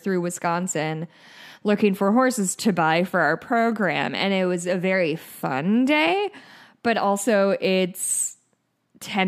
through Wisconsin looking for horses to buy for our program and it was a very fun day, but also it's 10